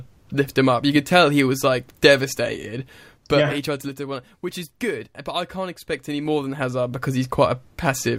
lift him up. You could tell he was like devastated, but yeah. he tried to lift him up, which is good. But I can't expect any more than Hazard because he's quite a passive,